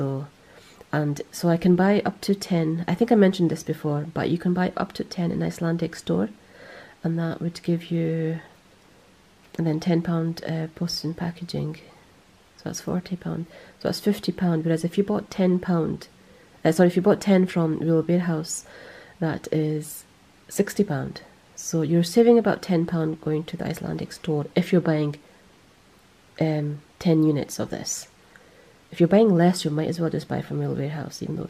So, and so I can buy up to ten. I think I mentioned this before, but you can buy up to ten in Icelandic store, and that would give you and then 10 pound uh, post and packaging so that's 40 pound so that's 50 pound whereas if you bought 10 pound uh, sorry if you bought 10 from Wool Warehouse that is 60 pound so you're saving about 10 pound going to the Icelandic store if you're buying um, 10 units of this if you're buying less you might as well just buy from Wool Warehouse even though